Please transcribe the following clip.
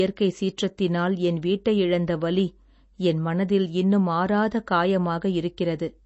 இயற்கை சீற்றத்தினால் என் வீட்டை இழந்த வலி என் மனதில் இன்னும் ஆறாத காயமாக இருக்கிறது.